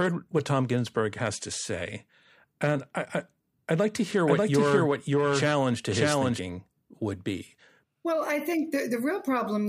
heard what Tom Ginsburg has to say, and I, I, I'd like to hear what your challenge to his thinking would be. Well, I think the, the real problem